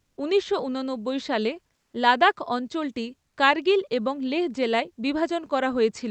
ঊনিশশো উননব্বই সালে লাদাখ অঞ্চলটি কার্গিল এবং লেহ্‌ জেলায় বিভাজন করা হয়েছিল।